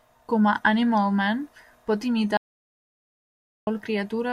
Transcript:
Com a Animal Man pot imitar qualsevol criatura